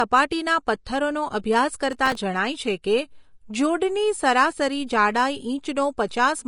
સપાટીના પત્થરોનો અભ્યાસ કરતાં જણાય છે કે જોડની સરાસરી જાડાઈ ઈંચનો પચાસમો